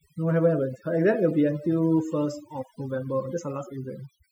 no haven't haven't her exam will be until first of november that's her last exam